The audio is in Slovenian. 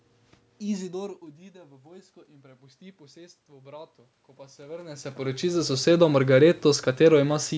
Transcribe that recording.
Izidor odide v vojsko in prepusti posestvo bratu, ko pa se vrne, se poroči s sosedo Margareto, s katero ima